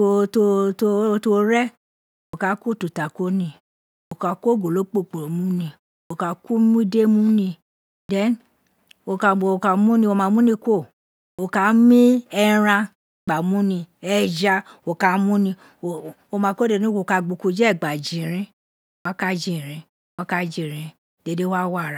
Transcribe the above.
rẹ, ka a mo ututa ko ni, ka ko ogolo kporokporo mi ni, wo ka ko imu de mu ni then wo ka muni, wo ma mu ni kuro, wò ká á mu ẹran gba mu ni, ẹja wo ka mu ni wọ ma ko dede ni, wo ka gba ujẹẹ gna jighim wo wa ka jivhim wo wa ka jihgim dede wa wọ ara,